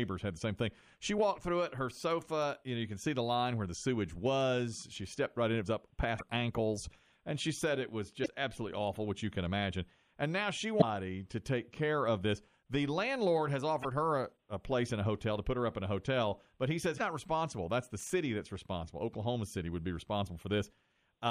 neighbors had the same thing. She walked through it, her sofa, you know, you can see the line where the sewage was. She stepped right in, it was up past her ankles. And she said it was just absolutely awful, which you can imagine. And now she somebody to take care of this. The landlord has offered her a, a place in a hotel to put her up in a hotel, but he says not responsible. That's the city that's responsible. Oklahoma City would be responsible for this. Uh,